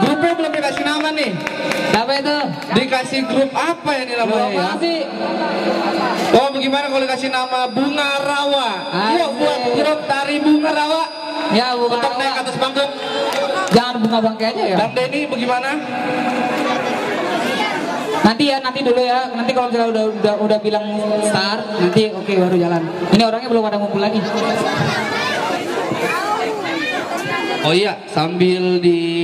Grupnya belum dikasih nama nih. Sampai itu. Dikasih grup apa ya nih namanya ya? sih? Oh bagaimana kalau dikasih nama Bunga Rawa? Yuk buat grup tari Bunga Rawa. Ya Bunga Untuk Rawa. naik atas panggung. Jangan Bunga bangkainya aja ya. Bang Denny bagaimana? nanti ya nanti dulu ya nanti kalau misalnya udah udah, udah bilang start nanti oke okay, baru jalan ini orangnya belum ada ngumpul lagi oh iya sambil di